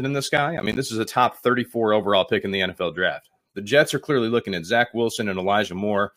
in this guy, I mean, this is a top 34 overall pick in the NFL draft. The Jets are clearly looking at Zach Wilson and Elijah Moore